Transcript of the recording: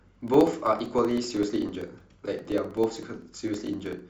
both are equally seriously injured like they are both se~ seriously injured